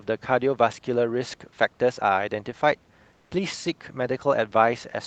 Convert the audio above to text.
the cardiovascular risk factors are identified please seek medical advice as